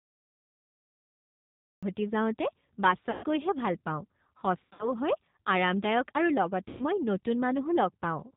উভতি যাওঁতে বাছত গৈহে ভাল পাওঁ। সস্তাও হয়, আৰামদায়ক আৰু লগতে মই নতুন মানুহো লগ পাওঁ।